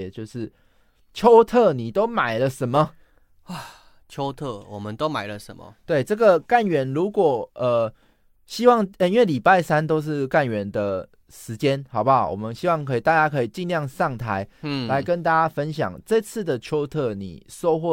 就是秋特，你都买了什么？啊，秋特，我们都买了什么？对，这个干员如果呃，希望，因为礼拜三都是干员的时间，好不好？我们希望可以，大家可以尽量上台，嗯，来跟大家分享这次的秋特，你收